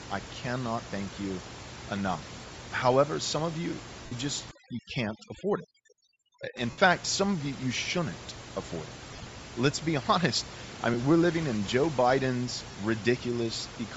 I cannot thank you enough. However, some of you, you just you can't afford it. In fact, some of you you shouldn't afford it. Let's be honest. I mean, we're living in Joe Biden's ridiculous